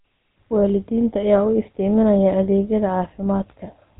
Waalidiinta ayaa u iftiiminaya adeegyada caafimaadka.